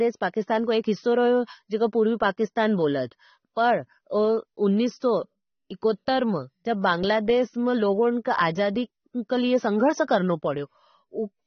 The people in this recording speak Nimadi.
पाकिस्तान को एक हिस्सों रहया था। जिकों पूर्वी पाकिस्तान बोलत। पर उन्नीस सौ इकहत्तर में, बांग्लादेश के लोगन को संघर्ष करना पड़ा।